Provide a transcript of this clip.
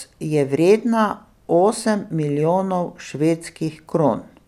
je vredna osem milijonov švedskih kron.